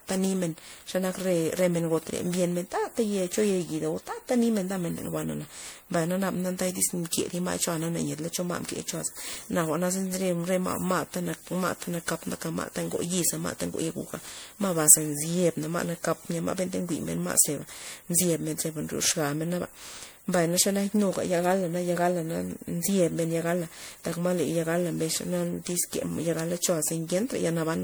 tata nimen xa nak re- re men gotre mbyen men ta'ta cho eyida o ta nimen ndamen lo wana'na, mbay naba na nda tyz mke ti ma'y cho'a a na nyedla cho ma' mkey choa'za na jwa'na ze re- re ma' ta ma' ta kap nak ma' ta ngo yiz ma' ta ngo yaguj ba ma' za nzyebna ma' nakap yia'ma' njwi'men ma'za nzyebmen zeba nryoxamen naba, mbay xe nak nuga ya gal na ya gala na nzyeb men yagala tak ma le yagala mbesxa na tyz ke yalaga cho'aza ngentra yal naban